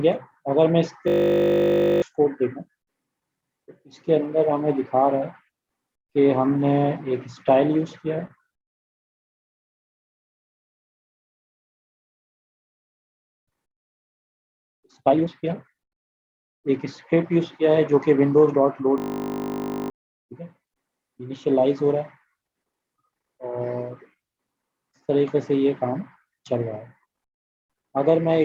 गया अगर मैं इसका कोड देखूं तो इसके अंदर हमें दिखा रहा है कि हमने एक स्टाइल यूज़ किया है फाइल यूज़ किया है एक स्क्रिप्ट यूज़ किया है जो कि विंडोज डॉट लोड ठीक है इनिशलाइज हो रहा है और इस तरीके से ये काम चल रहा है अगर मैं